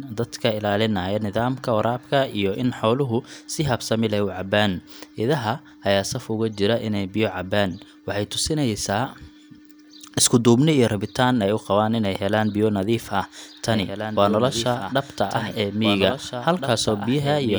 dadka ilaalinaya nidaamka waraabka iyo in xooluhu si habsami leh u cabaan. Idaha ayaa saf ugu jira inay biyo cabaan, waxayna tusinaysaa isku duubni iyo rabitaan ay u qabaan inay helaan biyo nadiif ah. Tani waa nolosha dhabta ah ee miyiga, halkaasoo biyaha iyo